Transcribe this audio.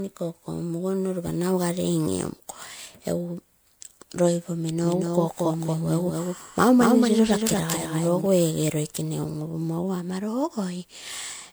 kokomu guo nno ropa naugalei lolomuguo. Egu loi pomino egu kokomuigu egu maumani remino rakiragai muroo egu ege loikene un upumo egu amano ogoi